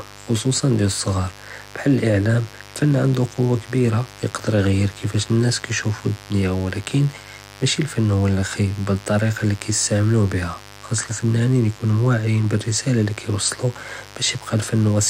חֻ'צּוּصָאן דְיַאל אֶל-סְעַאר בְּחַאל אֶל-עְלָאם. אֶל-פַּן עַנְדוּ קֻוַּה קְבִירָה, יְקַדֵּר יְגַ'יּר כֵּיףַאש נַאס קַיְּשֻوفוּ אֶל-דֻנְיָא, וְלָקִין מָשִי אֶל-פַּן הוּוֶה לִי חַאִיב בַּלְקִי אֶל-טְרִיקָה לִי קַיְּסְתַעְמְלוּה בִּיהָ, חַאס אֶל-פַּנָּנִין יְכוּנוּ וָעִיִּין בִּרְסָאלָה לִי קַיּוַסְלּוּ, בַּשּׁ יַבְקִי אֶל-פַּן